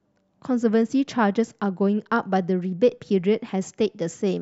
conservancy charges are going up but the rebate period has stayed the same